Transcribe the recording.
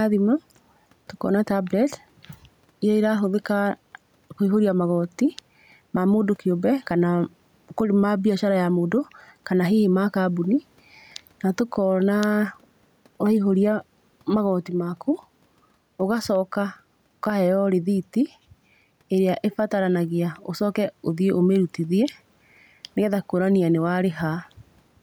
thimũ, tũkona tablet, iria irahũthĩka, kũihũria magoti, ma mũndũ kĩũmbe, kana, kũrĩ ma mbiacara ya mũndũ, kana hihi ma kambuni, na tũkona, waihũria magoti maku, ũgacoka, ũkaheo rĩthiti, ĩrĩa ĩbataranagia ũcoke ũthiĩ ũmĩrutithie, nĩgetha kuonania nĩwarĩha.